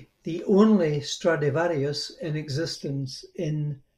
the only Stradivarius in existence in